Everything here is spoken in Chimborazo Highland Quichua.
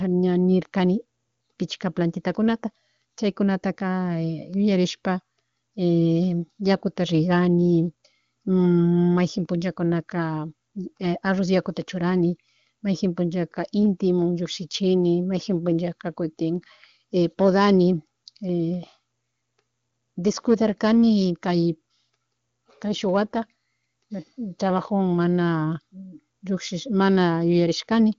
nirkani pikcha plantitakunata chaykunataka yuyarishpa yakuta regani mayjin punllakunaka arroz yakuta churani payjin punllaka, intimun lluckllishini mayjin punllaka cukin podani descuidarkani y kay, cayshuk wata trabajowan mana mana yuyarishkani